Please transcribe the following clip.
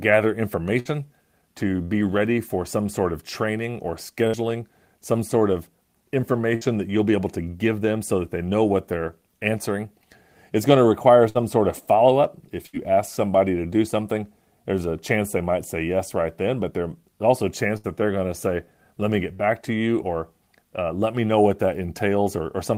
gather information, to be ready for some sort of training or scheduling, some sort of information that you'll be able to give them so that they know what they're answering. It's going to require some sort of follow up. If you ask somebody to do something, there's a chance they might say yes right then, but there's also a chance that they're going to say, let me get back to you or uh, let me know what that entails or, or something